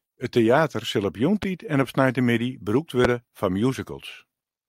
It teater sil op jûntiid en op sneintemiddei brûkt wurde foar musicals.